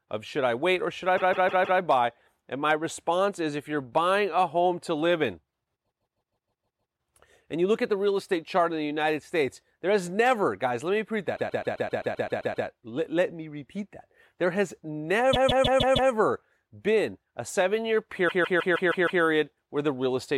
of should I wait or should I buy? And my response is if you're buying a home to live in, and you look at the real estate chart in the United States, there has never, guys, let me repeat that. Let, let me repeat that. There has never been a seven year period where the real estate